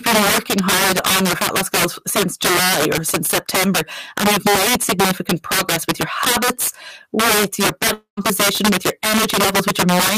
been working hard on your fat loss goals since July or since September, and you've made significant progress with your habits, with your body composition, with your energy levels, with your mindset,